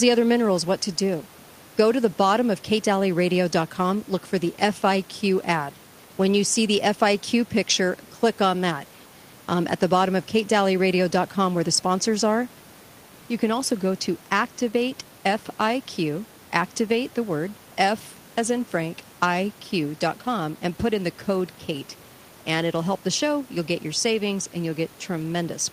the other minerals what to do. Go to the bottom of katedalleyradio.com, look for the FIQ ad. When you see the FIQ picture, click on that. Um, at the bottom of katedalleyradio.com, where the sponsors are, you can also go to activate FIQ, activate the word F as in Frank, IQ.com, and put in the code Kate. And it'll help the show. You'll get your savings and you'll get tremendous